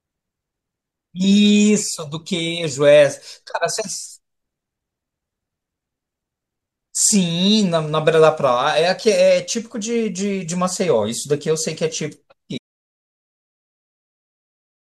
Isso, do queijo, é. Cara, vocês- sim, na, na beira da praia. É, aqui- é típico de, de, de Maceió. Isso daqui eu sei que é típico aqui.